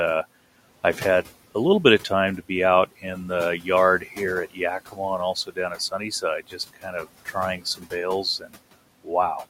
I've had a little bit of time to be out in the yard here at Yakima and also down at Sunnyside, just kind of trying some bales. And wow,